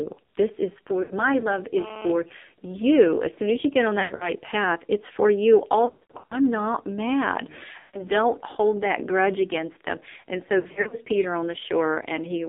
this is for my love is for you. As soon as you get on that right path, it's for you also. I'm not mad. Yes. don't hold that grudge against them. And so there was Peter on the shore, and he